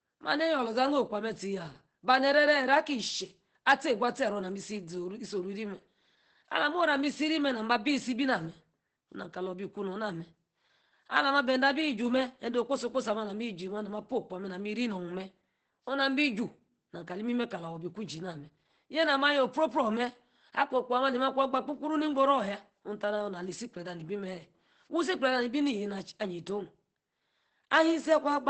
Mah. haa eyie. o-Lorȝa. nn-noh okpa meh. tie. yaa. bani-ero-ero. aki i-jie. atie-egu-atie-ero. nami. isi oru iri meh ala moh oro-amed. abi-isi bi naméh. nam kalor bi ku-nu nam meh ala-ma, ben-ende. abi ju meh. ende. okposí-okposí anied alami. abi ju meh. onu nam appu okpo ameh. nam iri nor-meh. onam bí ju nam kali imimeh kala-wor. bi ku ji-na meh yeeh nan maa-ayor opro-pro? meh. okpo ameh alimeh agba kpo-poru. yaa. ni gboru heey. oh tah na hie ísi ekleda ana meh ebí meh heey. wu ìsí-ìklede ana ebi neyi na yie-etar. oh. ahim-si aku agba